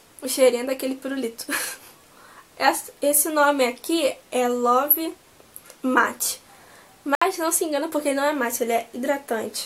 o cheirinho é daquele pirulito. Esse nome aqui é Love Matte, Mas não se engana porque ele não é mate, ele é hidratante.